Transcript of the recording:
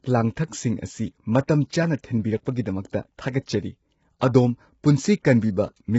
ꯍꯤꯗꯥꯛ-ꯂꯥꯡꯊꯛꯁꯤꯡ ꯑꯁꯤ ꯃꯇꯝꯆꯥꯅ ꯊꯤꯟꯕꯤꯔꯛꯄꯒꯤꯗꯃꯛꯇ ꯊꯥꯒꯠꯆꯔꯤ꯫ ꯑꯗꯣꯝ ꯄꯨꯟꯁꯤ ꯀꯟꯕꯤꯕ